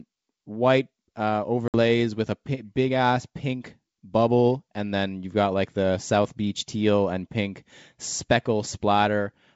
white uh, overlays with a p- big ass pink bubble, and then you've got like the South Beach teal and pink speckle splatter